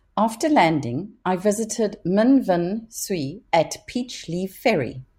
After landing, I visited Min Vin-sui at Peach Leave Ferry.